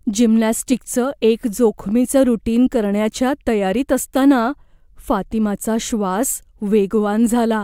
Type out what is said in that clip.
जिम्नॅस्टिकचं एक जोखमीचं रुटीन करण्याच्या तयारीत असताना फातिमाचा श्वास वेगवान झाला.